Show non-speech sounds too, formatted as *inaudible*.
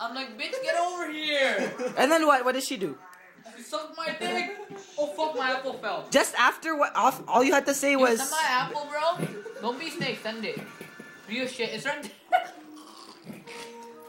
I'm like, bitch, get over here. *laughs* and then what? What did she do? She sucked my dick. Oh fuck, my apple fell. Just after what? Off, all you had to say was. Send my apple, bro. Don't be snake. Send it. Real shit. It's right. *laughs*